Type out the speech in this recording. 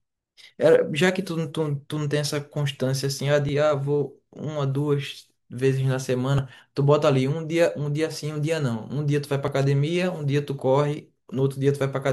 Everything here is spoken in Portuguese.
Era, já que tu, não- tu, tu não tem essa constância assim, ah, de, ah, vou uma, duas vezes na semana, tu bota ali um dia, um dia sim, um dia não. Um dia tu vai pra academia, um dia tu corre, no outro dia tu vai pra